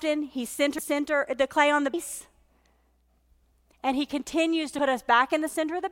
softened, he centers center the clay on the base, and he continues to put us back in the center of the